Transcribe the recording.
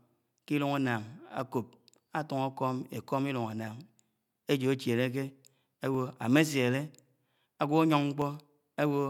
ke llúng ańnáng akop átuho̱ ákoḿ. lĺung ańnáng. ejo áchéléké ańye. áwo̱ ámech́ele agwo̱ áyon ńkpo áwo̱